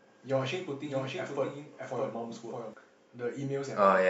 you're actually putting in effort for your mum's work the emails and all that